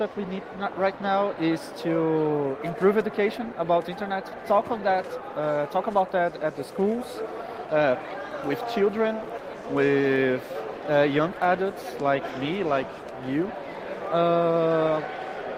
that we need right now is to improve education about internet. Talk on that. Uh, talk about that at the schools, uh, with children, with uh, young adults like me, like you. Uh,